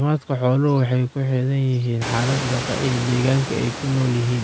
Caafimaadka xooluhu waxa uu ku xidhan yahay xaalada daaqa iyo deegaanka ay ku nool yihiin.